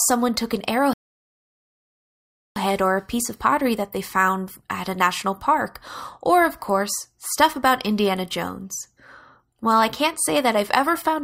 someone took an arrowhead or a piece of pottery that they found at a national park, or, of course, stuff about Indiana Jones. Well, I can't say that I've ever found